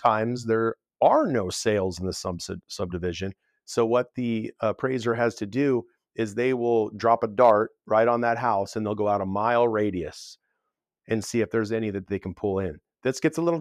sometimes there are no sales in the sub subdivision. So what the appraiser has to do is they will drop a dart right on that house and they'll go out a mile radius and see if there's any that they can pull in. This gets a little